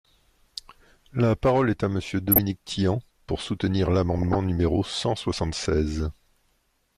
La parole est à Monsieur Dominique Tian, pour soutenir l’amendement numéro cent soixante-seize.